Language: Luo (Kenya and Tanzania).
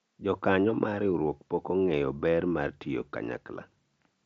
jokanyo mar riwruok pok ong'eyo ber mar tiyo kanyakla